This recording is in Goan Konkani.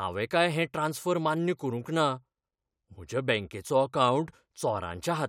हांवें काय हें ट्रांस्फर मान्य करूंक ना, म्हज्या बँकेचो अकावंट चोरांच्या